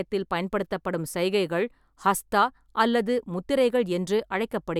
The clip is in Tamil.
பயன்படுத்தப்படும் சைகைகள் ஹஸ்தா அல்லது முத்திரைகள் என்று